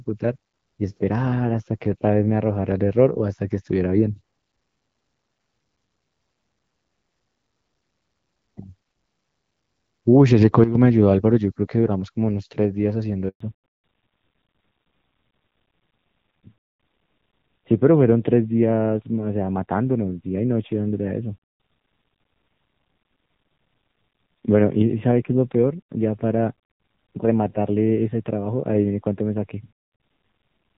ejecutar y esperar hasta que otra vez me arrojara el error o hasta que estuviera bien. Uy, ese código me ayudó, Álvaro. Yo creo que duramos como unos tres días haciendo eso. Sí, pero fueron tres días, o sea, matándonos día y noche dándole a eso. Bueno, y y ¿sabe qué es lo peor? Ya para rematarle ese trabajo, adivine cuánto me saqué.